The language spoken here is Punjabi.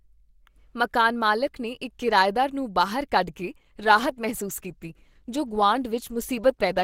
ਮਕਾਨ ਮਾਲਕ ਨੇ ਇੱਕ ਕਿਰਾਏਦਾਰ ਨੂੰ ਬਾਹਰ ਕੱਢ ਕੇ ਰਾਹਤ ਮਹਿਸੂਸ ਕੀਤੀ ਜੋ ਗੁਆਂਢ ਵਿੱਚ ਮੁਸੀਬਤ ਪੈਦਾ